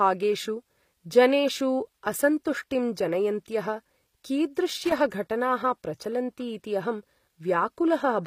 भागेषु, जनेषु असन्तुष्टिं जनयन्त्यः कीदृश्यः घटनाः प्रचलन्ति इति अहं व्याकुलः